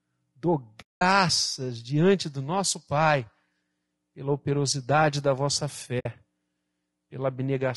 dou graças diante do nosso Pai pela operosidade da vossa fé, pela abnegação